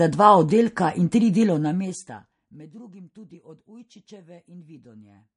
dva oddelka in tri delovna mesta, med drugim tudi od Ujčičeve in Vidonje.